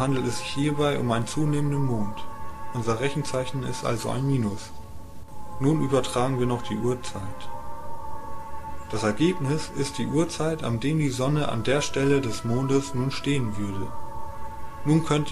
handelt es sich hierbei um einen zunehmenden Mond. Unser Rechenzeichen ist also ein Minus. Nun übertragen wir noch die Uhrzeit. Das Ergebnis ist die Uhrzeit, an dem die Sonne an der Stelle des Mondes nun stehen würde. Nun könnt